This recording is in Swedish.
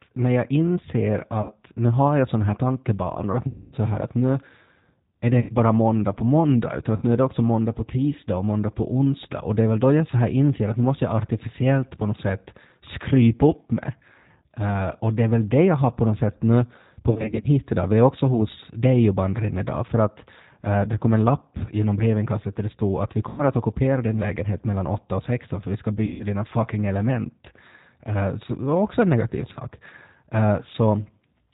när jag inser att nu har jag såna här tankebanor, att så här att nu är det bara måndag på måndag, utan nu är det också måndag på tisdag och måndag på onsdag. Och det är väl då jag så här inser att nu måste jag artificiellt på något sätt skrypa upp mig. Uh, eh, och det är väl det jag har på något sätt nu på vägen hit idag. Vi är också hos dig och Bandren idag för att Eh, det kom en lapp genom brevinkastet där det stod att vi kommer att ockupera din lägenhet mellan 8 och 16 för vi ska byta dina fucking element. Eh, så det var också en negativ sak. Eh, så,